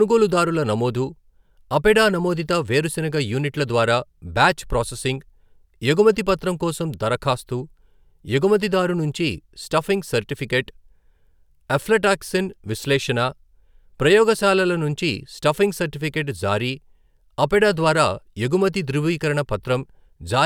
కొనుగోలుదారుల నమోదు, అపెడా నమోదిత వేరుశనగ యూనిట్ల ద్వారా బ్యాచ్ ప్రాసెసింగ్, ఎగుమతి పత్రం కోసం దరఖాస్తు, ఎగుమతిదారు నుంచి స్టఫింగ్ సర్టిఫికెట్, అఫ్లాటాక్సిన్ విశ్లేషణ, ప్రయోగశాలల నుంచి స్టఫింగ్ సర్టిఫికెట్ జారీ, అపెడా ద్వారా ఎగుమతి ధృవీకరణ పత్రం జారీ